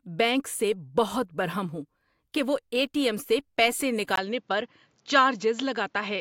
Bank سے بہت برہم ہوں کہ وہ اے ٹی ایم سے پیسے نکالنے پر چارجز لگاتا ہے۔